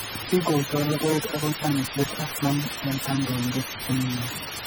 Igoitoi logoek agoi tanisyek artam, eng' kandoindet che myach.